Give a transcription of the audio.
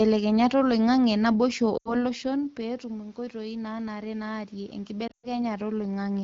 enkibelekenyata oloingange nabosho olooshon pe etum enkoitoi nanare narie enkibelekenyata oloingange.